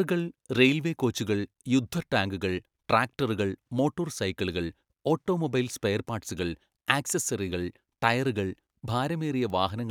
railway കോച്ചുകൾ, യുദ്ധടാങ്കുകൾ, ട്രാക്ടറുകൾ, മോട്ടോർ സൈക്കിളുകൾ, ഓട്ടോമൊബൈൽ സ്പെയർ പാർട്സുകൾ, ആക്സസറികൾ, ടയറുകൾ, ഭാരമേറിയ വാഹനങ്ങൾ